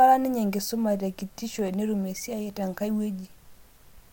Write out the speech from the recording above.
apanye enkisuma tekitisho netum esiai tenkai wueji